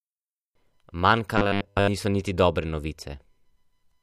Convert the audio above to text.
Manjkale pa niso niti dobre novice.